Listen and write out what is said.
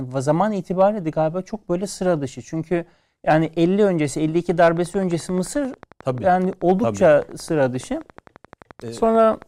hani zaman itibariyle de galiba çok böyle sıra dışı. Çünkü yani 50 öncesi, 52 darbesi öncesi Mısır Tabii. yani oldukça Tabii. sıra dışı. Ee, Sonra